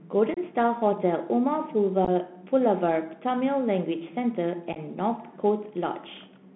Golden Star Hotel Umar Pulaver Pulavar Tamil Language Centre and North Coast Lodge